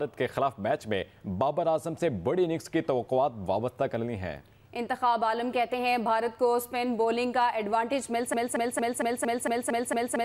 भारत के खिलाफ मैच में बाबर आजम से बड़ी इनिंग्स की तो वाबस्ता कर ली हैं इंतखब आलम कहते हैं भारत को स्पिन बॉलिंग का एडवांटेज मिल